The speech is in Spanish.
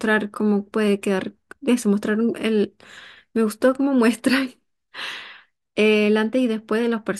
mostrar cómo puede quedar, eso, mostrar un- el... Me gustó cómo muestran el antes y después de los